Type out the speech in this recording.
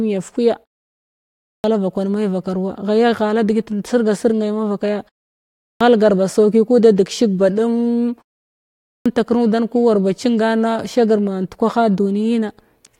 mavakaruwa ghaya ghala degiti in sirga sirg ne mavakya ghalgav ba sauki kuda deg shig ba ba sauki kuda degshig ba ɗumn takr nuda ku war ba cingana duniyi na